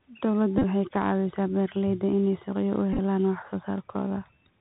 Dawladdu waxay ka caawisaa beeralayda inay suuqyo u helaan wax soo saarkooda.